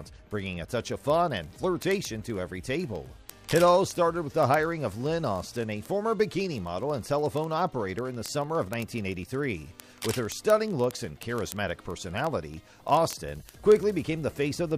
bringing a touch of fun and flirtation to every table. It all started with the hiring of Lynn Austin, a former bikini model and telephone operator in the summer of 1983. With her stunning looks and charismatic personality, Austin quickly became the face of the